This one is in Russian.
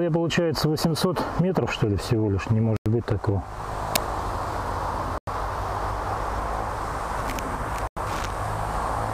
я, получается, 800 метров, что ли, всего лишь. Не может быть такого.